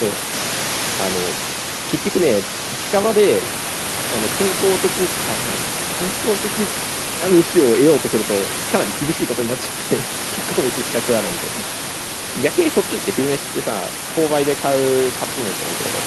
そう。あの、結局ね、近場で、あの、健康的、あ、まあ、健康的な飯を得ようとすると、かなり厳しいことになっちゃって、不健康飯しか食わないんで。逆にそっちって昼飯ってさ、購買で買うカップ麺とか言ってたけど、